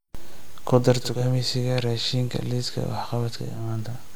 ku dar dukaamaysiga raashinka liiska wax-qabadka ee maanta